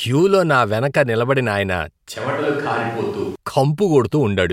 క్యూలో నా వెనక నిలబడినాయన చెమటలు కారిపోతూ, కంపు కొడుతూ ఉండాడు.